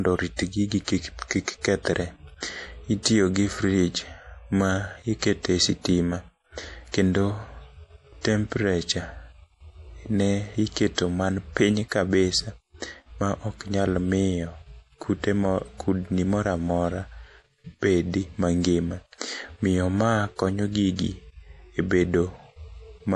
orit gigi kik kethre itiyo gi fridge ma ikete sitima kendo tempreture ne iketo man piny kabisa ma ok nyal miyo kute kudni moramora bedi mangima. Omiyo ma konyo gigi e bedo